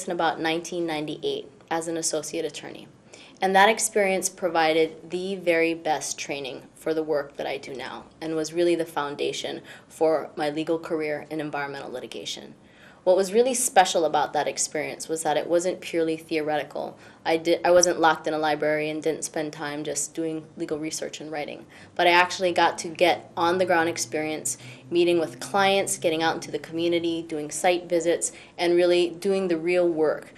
in about 1998 as an associate attorney, and that experience provided the very best training for the work that I do now and was really the foundation for my legal career in environmental litigation what was really special about that experience was that it wasn't purely theoretical. I, did, I wasn't locked in a library and didn't spend time just doing legal research and writing. But I actually got to get on the ground experience, meeting with clients, getting out into the community, doing site visits, and really doing the real work